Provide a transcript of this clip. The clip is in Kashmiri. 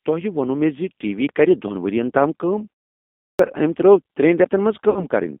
تۄہہ ووٚنوٕ مےٚ ز ٹی وی کر دۄن ؤرین تام کٲم مگر أمۍ ترٲو تریٚنۍ ریتن منز کٲم کرٕنۍ!